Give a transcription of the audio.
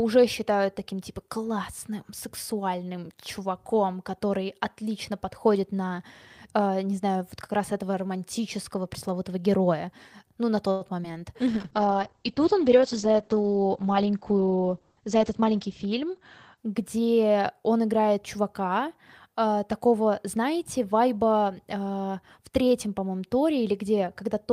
уже считают таким типа классным, сексуальным чуваком, который отлично подходит на, э, не знаю, вот как раз этого романтического пресловутого героя, ну на тот момент. Mm-hmm. Э, и тут он берется за эту маленькую, за этот маленький фильм, где он играет чувака, э, такого, знаете, вайба э, в третьем, по-моему, Торе, или где, когда